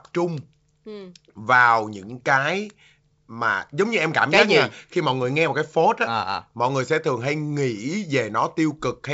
trung ừ. vào những cái mà giống như em cảm cái giác gì? nha khi mọi người nghe một cái phốt á à, à. mọi người sẽ thường hay nghĩ về nó tiêu cực hay